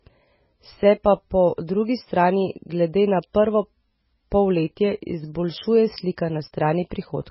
Se pa po drugi strani glede na prvo polletje izboljšuje slika na strani prihodkov.